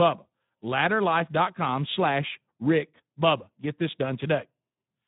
Bubba. com slash Rick Bubba. Get this done today.